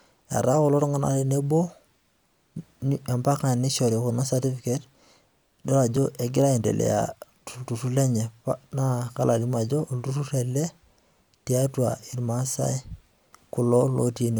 etaa kulo tung'anak tenebo ompaka nishori kuna certificates nidol ajo egira aendelea tolturrurr lenye naa kalo alimu ajo olturrurr ele tiatwa irmaasai kulo lotii